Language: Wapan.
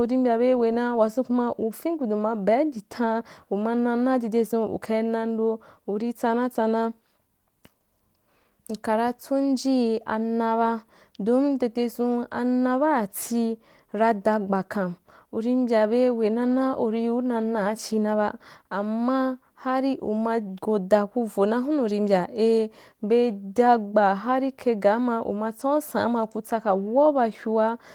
urî mbya beî wena wazun kuma ufengu du ma baî di tan, uma nana dedezun ukai nando, urî tsana tsana, nkara tsunji anaba don dedezun ana baatī, rada gba kam, urî mbya bei wenana, urî yiu dan anaa china ba, amana hari uma go daa kuvo na hunu uri mbya eh, bei da gba harî kai gaa ma uma tsau nsanba ma ku tsa wau ba hyua